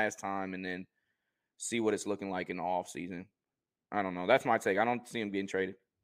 last time and then see what it's looking like in the off season. I don't know. That's my take. I don't see him getting traded.